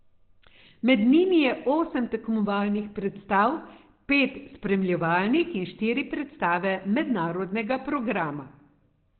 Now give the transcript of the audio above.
Med njimi je osem tekmovalnih predstav, pet spremljevalnih in štiri predstave mednarodnega programa.